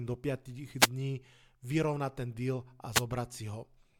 do 5 dní vyrovnať ten deal a zobrať si ho.